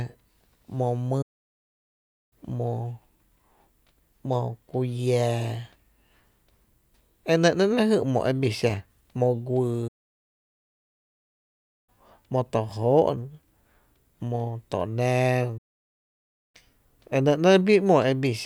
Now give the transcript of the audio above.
‘mo myy, ‘mo ‘mo kullⱥⱥ, e nɇ ‘néé’ la jy ‘mo e bii xa, ‘mo guyy, ‘mo tojóó’ nɇ, ‘mo to nⱥⱥ nɇ e nɇ ‘néé’ ‘mo e bii